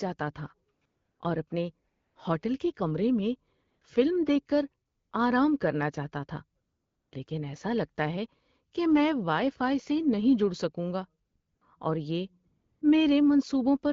چاہتا تھا اور اپنے ہوٹل کے کمرے میں فلم دیکھ کر آرام کرنا چاہتا تھا، لیکن ایسا لگتا ہے کہ میں وائی فائی سے نہیں جڑ سکوں گا، اور یہ میرے منصوبوں پر